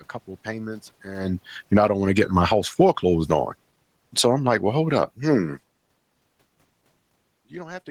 a couple of payments and, you know, I don't want to get my house foreclosed on. So I'm like, well, hold up. Hmm. You don't have to